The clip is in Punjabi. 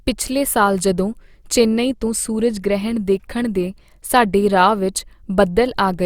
ਪਿਛਲੇ ਸਾਲ ਜਦੋਂ ਚੇਨਈ ਤੋਂ ਸੂਰਜ ਗ੍ਰਹਿਣ ਦੇਖਣ ਦੇ ਸਾਡੇ ਰਾਹ ਵਿੱਚ ਬੱਦਲ ਆ ਗਏ